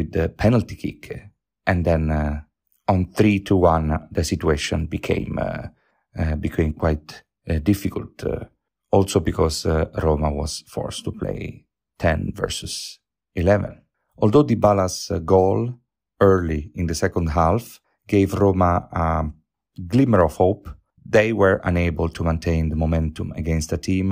with the penalty kick. And then uh, on three to one, the situation became, uh, uh, became quite uh, difficult. Uh, also because uh, Roma was forced to play 10 versus 11. Although Dybala's uh, goal early in the second half gave Roma a glimmer of hope, they were unable to maintain the momentum against a team